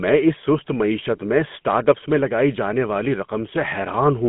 میں اس سست معیشت میں اسٹارٹ اپس میں لگائی جانے والی رقم سے حیران